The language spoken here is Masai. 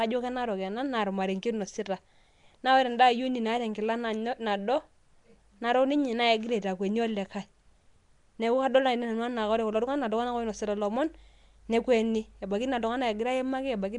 kajo ke narok ena, naa ormarenke inosita, naa ore eda ayioni naata enkila nado, naok ninye naa kegira aitakweni olikae. neeku kadol naai nanu enaa ore kulo tung'anak, naa iltunganak oinosita ilomon, ikweni, ebaiki naa iltung'ana